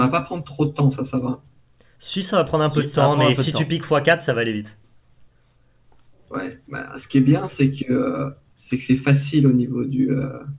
va pas prendre trop de temps, ça, ça va. Si, ça va prendre un peu de temps, mais si tu piques x4, ça va aller vite. Ouais, bah, ce qui est bien, euh, c'est que c'est facile au niveau du, euh,